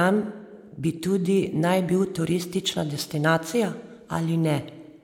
Piran bi tudi naj bil turistična destinacija, ali ne?